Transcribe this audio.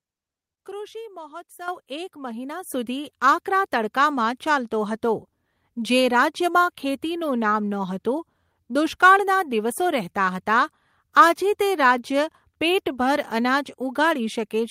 કૃષિ મહોત્સવ એક મહિના સુધી આકરા તડકામાં ચાલતો હતો, જે રાજ્યમાં ખેતીનું નામ નહોતું, દુષ્કાળના દિવસો રહેતા હતા, આજે તે રાજ્ય પેટભર અનાજ ઉગાડી શકે